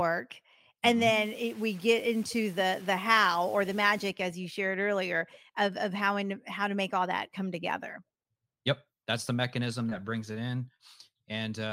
work and mm-hmm. then it, we get into the the how or the magic as you shared earlier of of how and how to make all that come together yep that's the mechanism that brings it in and uh,